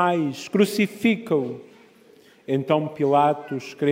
mais: Crucifica-o! Então Pilatos, querendo